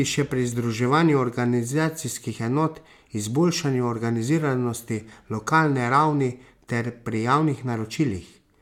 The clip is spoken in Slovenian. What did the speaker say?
še pri združevanju organizacijskih enot, izboljšanju organiziranosti lokalne ravni ter pri javnih naročilih.